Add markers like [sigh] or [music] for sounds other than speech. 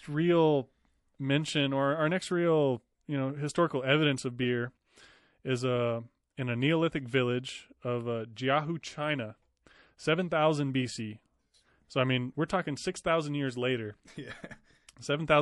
real mention or our next real you know historical evidence of beer is uh, in a Neolithic village of uh, Jiahu, China, seven thousand BC. So I mean, we're talking six thousand years later. [laughs] Yeah. 7000